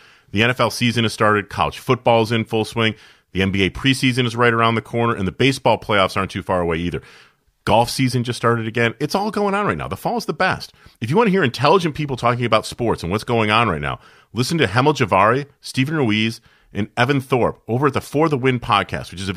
The NFL season has started, college football is in full swing, the NBA preseason is right around the corner, and the baseball playoffs aren't too far away either. Golf season just started again. It's all going on right now. The fall is the best. If you want to hear intelligent people talking about sports and what's going on right now, listen to Hemal Jhaveri, Stephen Ruiz, and Evan Thorpe over at the For the Win podcast, which is